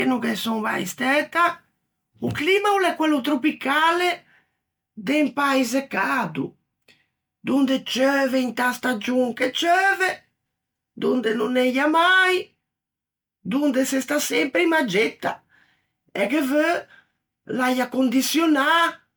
no ghe son mai stæta, o climma o l'é quello tropicale de un paise cado, donde ceuve inta stagion che ceuve, donde no neia mai, donde se sta sempre in maggetta e ghe veu l'äia condiçionâ,